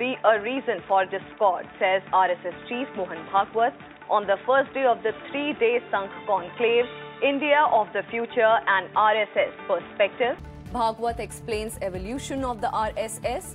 be a reason for discord, says RSS Chief Mohan Bhagwat on the first day of the three-day Sangh conclave, India of the Future and RSS Perspective, Bhagwat explains evolution of the RSS,